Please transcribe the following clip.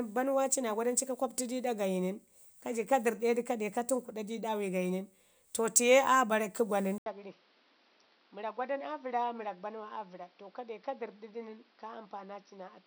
bannwa ci naa gwadanu ka kobtudu ii da gayi nən kaji ka dərrdedu ka kobtudu ii dawai yayi nən tə tiye aə barr kə gwaninta gəri mərrak gwada nu aa vərra mərrale bannwa ye aa uərra to kade ka dərr dii du nən ka ampanaci naa aɗu